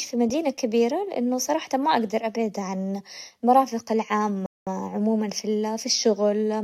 في مدينة كبيرة لانه صراحة ما اقدر عن مرافق العامة عموما في في الشغل،